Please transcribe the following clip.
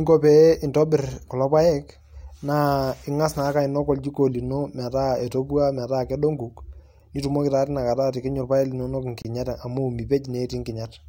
eninko pee intobir kulo paek, naa ing'as naake ainok oljiko lino, metaa etopua, metaa kedo nkuk, nitumoki taa tinakata atikinyu irpaek linonok inkinyat amu mipej naa etii nkinyat.